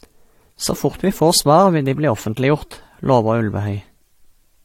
Så fort vi får svar vil de bli offentliggjort , lover Ulvehøj.